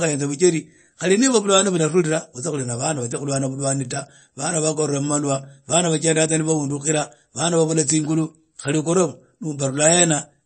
nimukhahenza vucheri, khali niva vulwani vularulila, khutse khuli na vana vatsia khulwana vulwani ta. Vana vakorela malwa, vana vachendaatsa nivahundukhila, vana vavula tsingulu, khali ukorwa varula hena